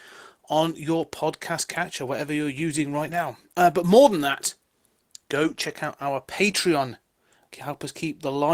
on your podcast catcher, whatever you're using right now. Uh, but more than that, go check out our Patreon. Help us keep the